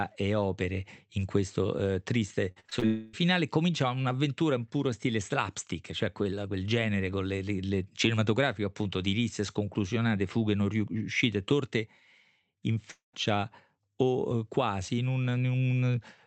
e opere in questo eh, triste solitario finale comincia un'avventura in puro stile slapstick cioè quella, quel genere con le, le, le cinematografiche appunto di risse sconclusionate fughe non riuscite torte in faccia o eh, quasi in un, in un